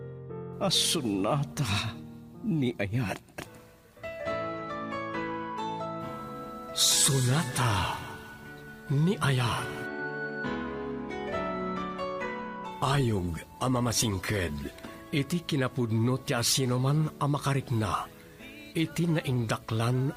asunata ni ayat. Sunata. Sunata ni Ayar. Ayog ang mamasingked, iti kinapudno ti asinoman man ang iti naingdaklan